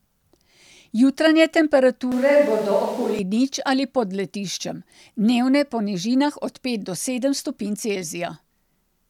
Jutranje temperature bodo okoli nič ali pod lediščem, dnevne po nižinah od pet do sedem stopinj Celzija.